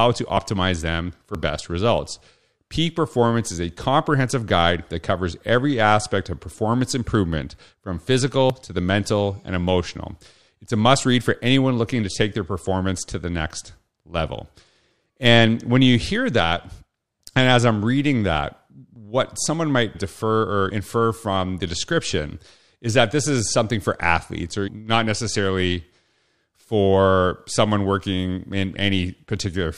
to optimize them for best results. Peak Performance is a comprehensive guide that covers every aspect of performance improvement, from physical to the mental and emotional. It's a must read for anyone looking to take their performance to the next level. And when you hear that, and as I'm reading that, what someone might defer or infer from the description is that this is something for athletes or not necessarily for someone working in any particular